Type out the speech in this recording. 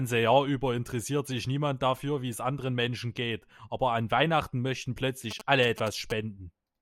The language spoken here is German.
ganze Jahr über interessiert sich niemand dafür, wie es anderen Menschen geht, aber an Weihnachten möchten plötzlich alle etwas spenden.